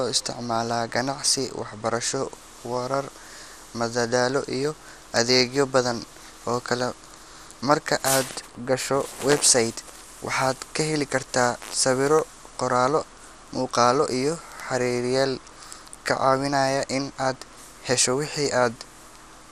isticmaalaa ganacsi, waxbarasho, warar, madadaalo iyo adeegyo badan oo kale. Marka aad gasho website, waxaad ka heli kartaa sawirro, qoraallo, muuqaallo iyo xiriiriyeyaal kaa caawinaya in aad hesho wixii aad